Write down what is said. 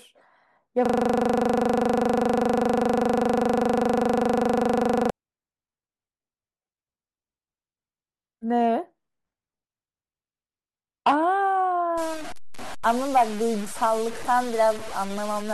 Ne? Aa! Ama bak duygusallıktan biraz anlamam